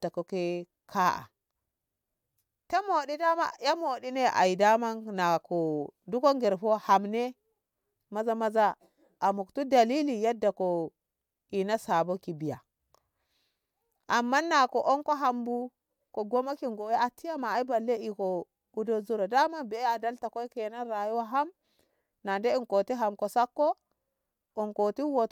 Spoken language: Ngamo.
ko ke ka'a te moɗi yen moɗi ai daman ako ndi ko ngerho ham me maza maza amokti dalili yadda ko ina sabo ki biya amma nako onko ham bu ko ngo maki ki ngo ati ya ma balle ikko udon zuro daman be a ndalta ko ke nan rayuwa ham na de'enkoti hanko sakko honko tin wo'oto